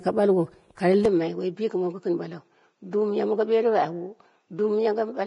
taka ɓalwo kare lɨmmai woi bikɨmongo gɨn ɓalau, dum miya mongo ɓalaru ai auwo, dum miya mongo